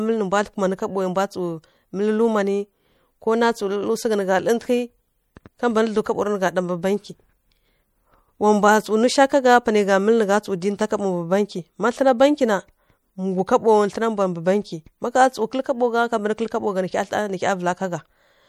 kumanǝ kaɓo na tsǝw mǝlǝ luma nǝ ko na tsǝw lǝlǝrǝ swu gha nǝ lǝrǝntǝghǝ. Ká mban dlǝw kaɓo ra nǝ gha ɗa mbǝ bankyi. Wa mbwa tsǝw nu sha ká ghá panai gha mǝlǝ nǝ gah tsǝw dyi ninta kaɓo mbǝ bankyi. Má thlǝna bankyi na, nggu kaɓa thlǝna mbwa mbǝ bankyi, ma gha tsǝw kǝlǝ kaɓo gha ká mban kǝlǝ kaɓo gha nǝ hya vǝla ká gha.